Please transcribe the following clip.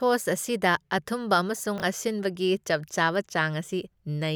sauce ꯑꯁꯤꯗ ꯑꯊꯨꯝꯕ ꯑꯃꯁꯨꯡ ꯑꯁꯤꯟꯕꯒꯤ ꯆꯞ ꯆꯥꯕ ꯆꯥꯡ ꯑꯁꯤ